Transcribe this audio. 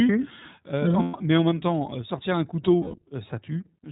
tues, mmh. mais en même temps, sortir un couteau, ça tue. Je